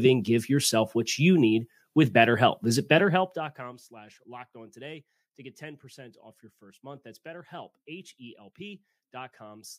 giving, give yourself what you need with BetterHelp. Visit betterhelp.com slash locked on today to get 10% off your first month. That's betterhelp, hel pcom